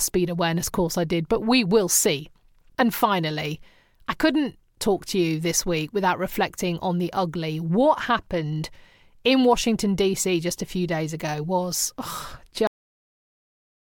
speed awareness course I did, but we will see. And finally, I couldn't talk to you this week without reflecting on the ugly. What happened in Washington, D.C. just a few days ago was ugh, just